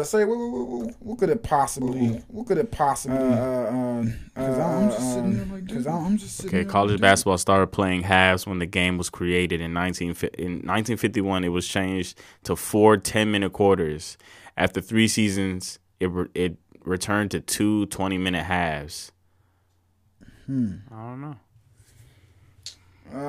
to say, what, what, what, what could it possibly? Because uh, uh, uh I'm just sitting there like, dude. Okay, college basketball started playing halves when the game was created in 19 in 1951. It was changed to four 10 minute quarters. After three seasons, it re- it returned to two 20 minute halves. Hmm. I don't